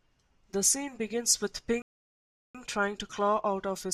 The scene begins with Pink trying to claw out of his